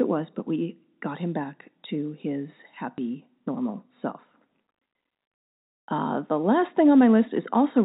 it was, but we got him back to his happy, normal self. Uh, the last thing on my list is also